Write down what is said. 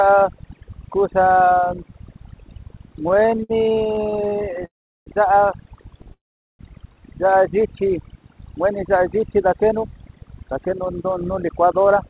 ya'á kuxan ngueni, ya'á ya'á xhichi nguen ya'á xhichi dakeno dakeno no licuadora